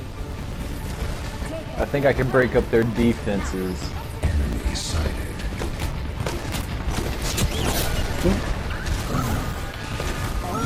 I think I can break up their defenses. Enemy sighted.